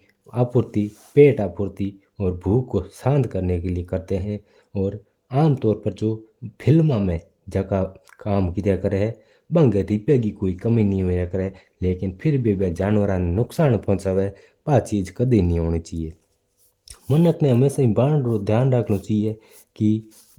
अपना पट री वास्ता कराया करा है ताकि बाकी और बाकी परिवार की कुछ जरूरत है बा पूरी